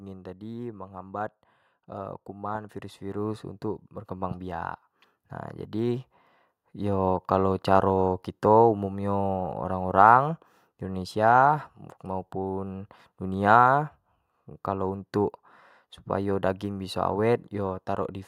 dingin tadi menghambat kuman virus-visrus untuk berkembang biak, nah jadi kalua yo caro kito umum nyo orang-otang indonesia maupun dunia kalo untuk supayisupayo daging biso awet, yo tarok di